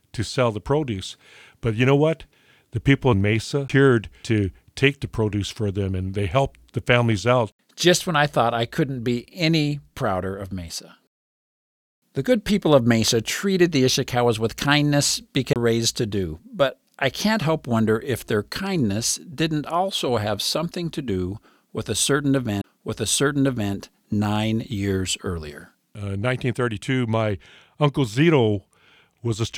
to sell the produce. But you know what? The people in Mesa volunteered to take the produce for them and they helped the families out. Just when I thought I couldn't be any prouder of Mesa. The good people of Mesa treated the Ishikawas with kindness because, raised to do. But I can't help wonder if their kindness didn't also have something to do with a certain event nine years earlier. Uh, 1932, my Uncle Zedo was a